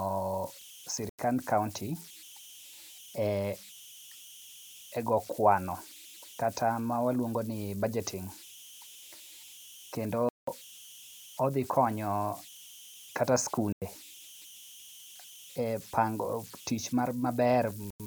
sirikand kaonti e go kwano kata ma waluongo ni budgeting kendo odhi konyo kata skunde e pango tich maber